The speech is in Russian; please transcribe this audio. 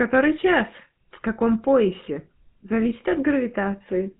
Который час? В каком поясе? Зависит от гравитации.